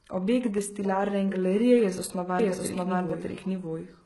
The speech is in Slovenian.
Objekt destilarne in galerije je zasnovan v treh nivojih.